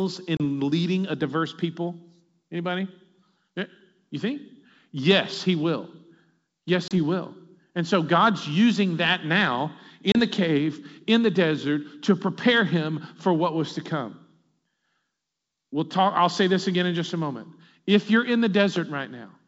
in leading a diverse people? Anybody? You think? Yes, he will. Yes, will. And so God's using that now in the cave, in the desert, to prepare him for what was to come. We'll talk, I'll say this again in just a moment. If you're in the desert right now,